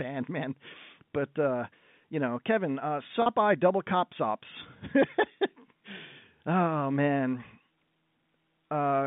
banned, man. But uh, you know, Kevin, uh, double cop sops. oh man. Uh,